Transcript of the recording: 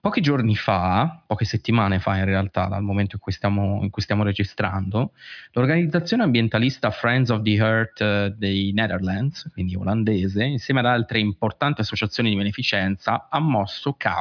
Pochi giorni fa, poche settimane fa in realtà, dal momento in cui stiamo, in cui stiamo registrando, l'organizzazione ambientalista Friends of the Earth eh, dei Netherlands, quindi olandese, insieme ad altre importanti associazioni di beneficenza, ha mosso